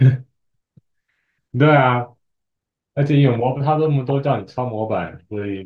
对啊，而且有模，他这么多叫你抄模板，所以